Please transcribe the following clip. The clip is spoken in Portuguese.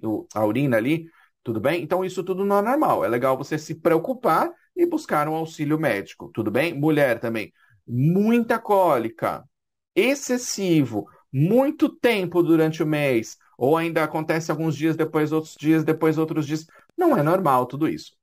a urina ali, tudo bem? Então isso tudo não é normal. É legal você se preocupar e buscar um auxílio médico, tudo bem? Mulher também. Muita cólica, excessivo, muito tempo durante o mês, ou ainda acontece alguns dias, depois outros dias, depois outros dias. Não é normal tudo isso,